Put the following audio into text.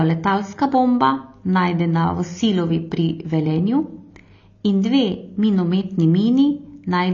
letalska bomba, najdena v Silovi pri Velenju, in dve minometni mini,